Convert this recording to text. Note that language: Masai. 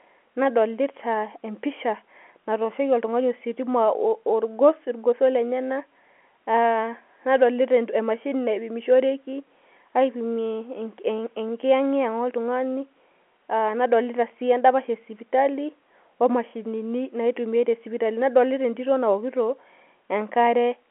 nadolita empisha natooshoki oltung'ani ositima orgos , nadolita emashini naipimishoreki enkiyang'yang' oltung'ani nadolita entito nawokito enkare